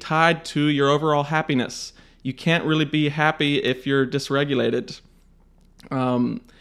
tied to your overall happiness. You can't really be happy if you're dysregulated. Um,